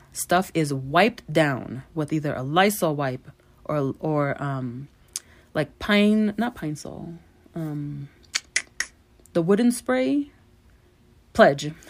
stuff is wiped down with either a Lysol wipe or or um like pine not Pine-Sol um the wooden spray pledge.